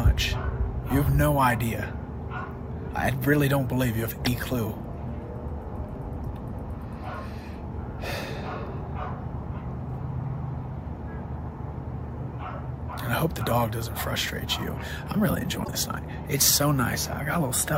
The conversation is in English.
much. You have no idea. I really don't believe you have any clue. And I hope the dog doesn't frustrate you. I'm really enjoying this night. It's so nice. I got a little